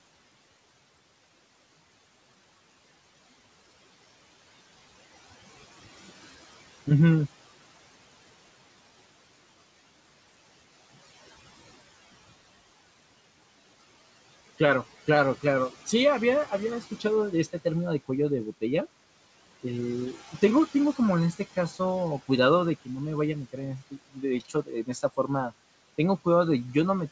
Ujú. Claro, claro, claro. Sí, había, había escuchado de este término de cuello de botella. Eh, tengo, tengo como en este caso cuidado de que no me vaya a meter en este, y de hecho, de- en esta forma, tengo cuidado de yo no